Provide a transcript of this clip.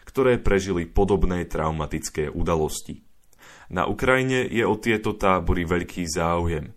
ktoré prežili podobné traumatické udalosti. Na Ukrajine je o tieto tábory veľký záujem,